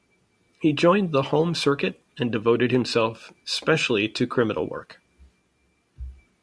He joined the home circuit, and devoted himself specially to criminal work.